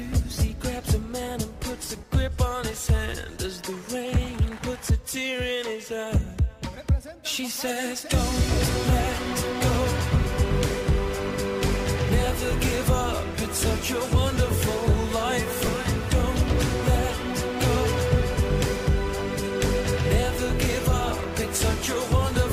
fear in his eyes. She says, don't let go. Never give up, it's such a wonderful life. Don't let go. Never give up, it's such a wonderful